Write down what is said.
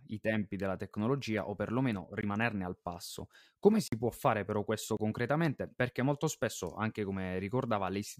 i tempi della tecnologia o perlomeno rimanerne al passo. Come si può fare però questo concretamente? Perché molto spesso, anche come ricordava, le